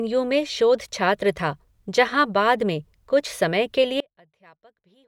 N U में शोधछात्र था, जहां बाद में, कुछ समय के लिए, अध्यापक भी